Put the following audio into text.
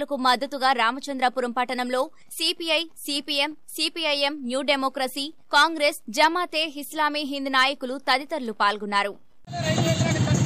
మద్దతుగా రామచంద్రపురం పట్టణంలో CPI CPM CPIM new democracy Congress Jamaat-e Islami Hind నాయకులు తదితరులు పాల్గొన్నారు